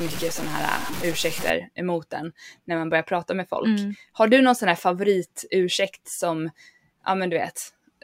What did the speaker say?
mycket sådana här eh, ursäkter emot den när man börjar prata med folk. Mm. Har du någon sån här favoritursäkt som, ja men du vet,